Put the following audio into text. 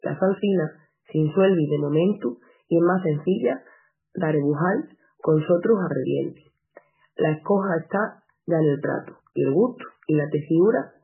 la sal fina s'insuelvi de momentu i es más cenzilla d'are rebujal con sotrus agredientis. La escoja está ya nel pratu i el gustu i la teciúra